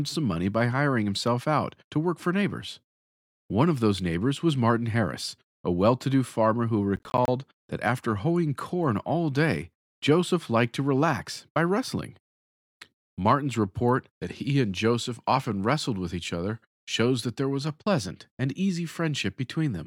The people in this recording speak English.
some money by hiring himself out to work for neighbors. One of those neighbors was Martin Harris, a well to do farmer who recalled that after hoeing corn all day, Joseph liked to relax by wrestling. Martin's report that he and Joseph often wrestled with each other shows that there was a pleasant and easy friendship between them.